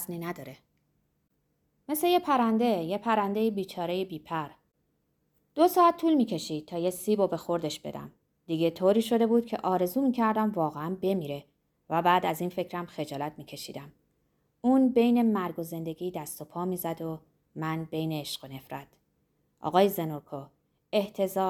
نداره مثل یه پرنده یه پرنده بیچاره بیپر دو ساعت طول میکشید تا یه سیب و به خوردش بدم دیگه طوری شده بود که آرزو میکردم واقعا بمیره و بعد از این فکرم خجالت میکشیدم اون بین مرگ و زندگی دست و پا میزد و من بین عشق و نفرت آقای زنورکو احتظار،